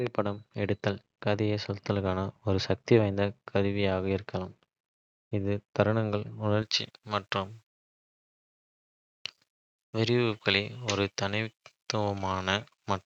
புகைப்படம் எடுத்தல் கதைசொல்லலுக்கான ஒரு சக்திவாய்ந்த கருவியாக இருக்கலாம், இது தருணங்கள், உணர்ச்சிகள் மற்றும் விவரிப்புகளை ஒரு தனித்துவமான